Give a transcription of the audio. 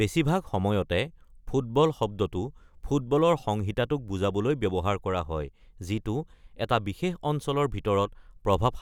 বেছিভাগ সময়তে ‘ফুটবল’ শব্দটো ফুটবলৰ সংহিতাটোক বুজাবলৈ ব্যৱহাৰ কৰা হয় যিটো এটা বিশেষ অঞ্চলৰ ভিতৰত প্ৰভাৱশালী